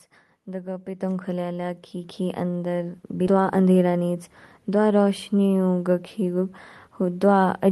दो ग पीतांग खोल्यालया खीखी अंदर दवा अंधेरा नीच, दवा रोशनी ओ ग खीगेक दवा